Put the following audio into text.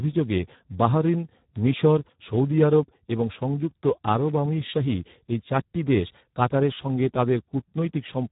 অভিযোগে বাহরিন, মিশর, Saudi Arab এবং সংযুক্ত আরব আমিরশাহি, এই চারটি দেশ, কাতারের সঙ্গে তাদের কূটনৈতিক সম্পর্ক